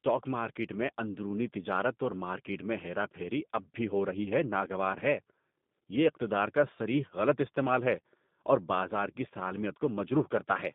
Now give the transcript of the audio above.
Stock market میں اندرونی تجارت اور مارکیٹ میں ہیرا پھیری اب بھی ہو رہی ہے ناگوار ہے۔ یہ اقتدار کا صریح غلط استعمال ہے اور بازار کی سالمیت کو مجروح کرتا ہے۔